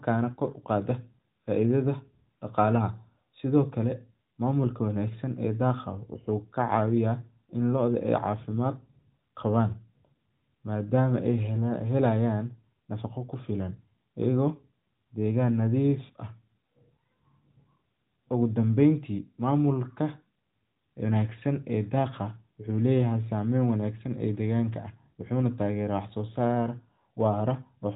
wuxuu kacawiya inaay cafimaad qabaan, mamulka wuxuu leyahay sameen wanagsan.